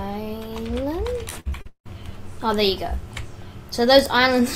Island. Oh, there you go. So those islands